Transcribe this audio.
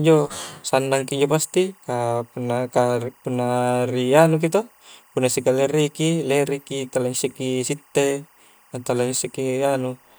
injo, sannang ki injo pasti, ka punna ka punna ri anu ki toh punna sikalerei ki toh, tala ngissekki sitte, tala ngissekki